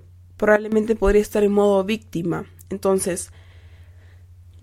probablemente podría estar en modo víctima. Entonces,